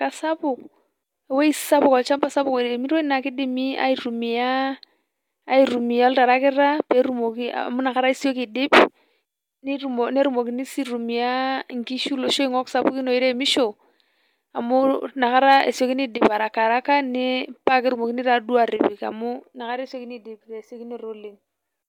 kasapuk ,ewuei sapuk olchamba sapuk oiremitoi naa kidimi aitumia aitumia oltarakita petumoki amu ina kata isioki aidip netumokini sii aitumia nkishu loish oingok sapukin oiremisho amu ina kata esiokini aidip arakaaraka ni paa ketumokini taa duoo atipik amu ina kata esiokini aidip tesiokinoto oleng .